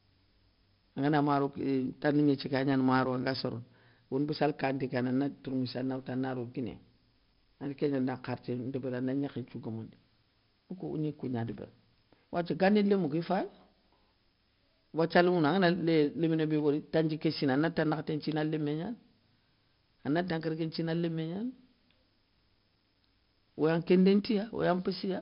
Angana maro ké ntani gnéthié kéya gnana maro anga sorono, wone bassale kawanté kéyana ana tourmoussi ana woutou ana ro guiné ande kégna nda nkharté ndébéri, ana gnékhé nthiou gomoundi, okou ogni kougna débérini. Wathia gani lémou kou ifayiwathia lémounou angana lé léminé bé wori tandjiké siné ana tanakhté nthinalémé gnani, ana tankérgué nthinalémé gnani, oya nkéndé nti ya, oya mpossiya,